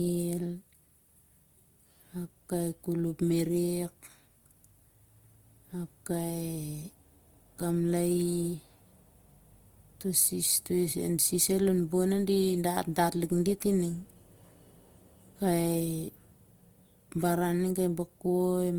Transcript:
milil ap kai kolop merek. ap kai kamlaie. toh risen sis sai lon bon na di datdat lik dit ining. kai bakoi.